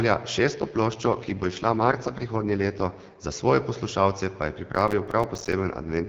šesto ploščo, ki bo izšla marca prihodnje leto, za svoje poslušalce pa je pripravil prav poseben adventni